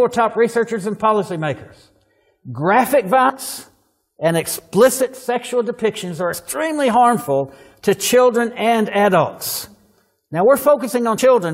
top researchers and policymakers graphic violence and explicit sexual depictions are extremely harmful to children and adults. Now, we're focusing on children,